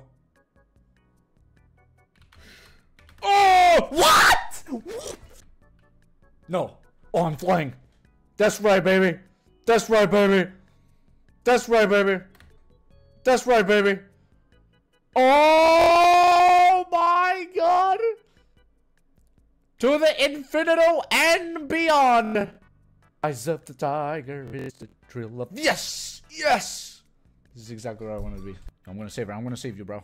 Oh! What? No. Oh, I'm flying. That's right, baby. That's right, baby. That's right, baby. That's right, baby. Oh my god! To the infinito and beyond! Eyes of the tiger is the drill of- Yes! Yes! This is exactly where I want to be. I'm gonna save her. I'm gonna save you, bro.